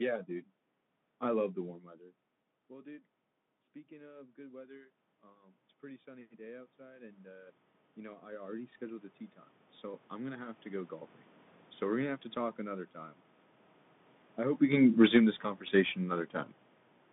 Yeah, dude. I love the warm weather. Well, dude, speaking of good weather, um, it's a pretty sunny day outside, and uh, you know, I already scheduled the tee time, so I'm gonna have to go golfing. So we're gonna have to talk another time. I hope we can resume this conversation another time.